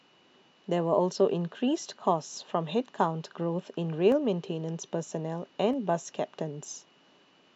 there were also increased costs from headcount growth in rail maintenance personnel and bus captains